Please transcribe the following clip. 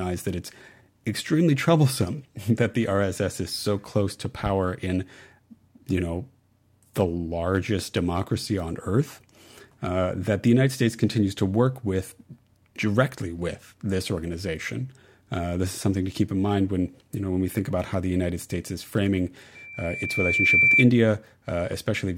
that it's extremely troublesome that the RSS is so close to power in, you know, the largest democracy on earth, uh, that the United States continues to work with directly with this organization uh, this is something to keep in mind when you know when we think about how the United States is framing uh, its relationship with India, uh, especially